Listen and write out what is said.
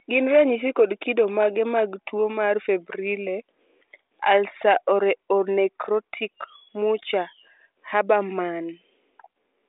gin ranyisi kod kido mage mag tuwo mar febrile ulceronecrotic mucha habermann ?